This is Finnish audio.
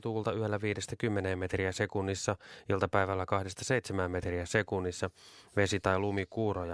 tuulta yöllä 5-10 metriä sekunnissa, iltapäivällä 2-7 metriä sekunnissa. Vesi- tai lumikuuroja.